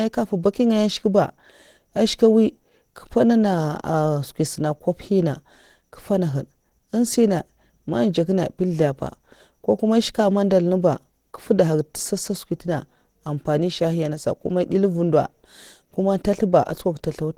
pèt pèta snungaya tsuwadad a sungaya man madangwoz ba kuma ma dè ngaya agèda gè durty ko sungèd ba man ngura ngèla sungaya ana mbwahwazum'ngèla sungay na midi nginè kyè kyè an nsnas man ngu nwozè kam nèl sungaya'ba ahyalaki nkè ngu ngwozi ba ntè kyau ba ngè